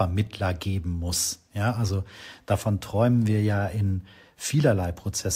Vermittler geben muss. Ja, also davon träumen wir ja in vielerlei Prozessen,